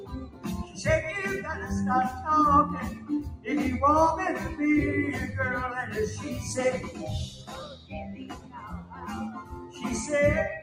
stop talking if you want me to be your girl. And if she said, she said, that she said,